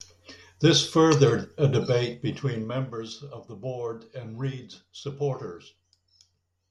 This furthered a debate between members of the board and Reed's supporters.